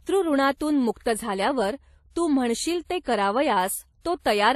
पितृऋणांतून मुक्त झाल्यावर तू म्हणशील ते करावयास तो तयार